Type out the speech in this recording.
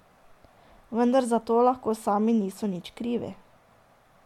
Vendar za to lahko sami niso nič krivi.